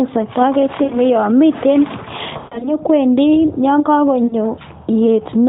kesaktoi kechenge yon mitei, yon nyokwendi, yon kakonyo ietuno,